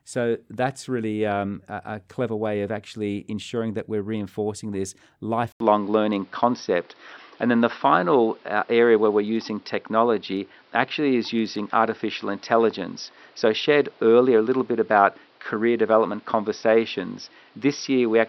So that's really um, a, a, clever way of actually ensuring that we're reinforcing this lifelong learning concept. And then the final uh, area where we're using technology actually is using artificial intelligence. So, I shared earlier a little bit about career development conversations. This year, we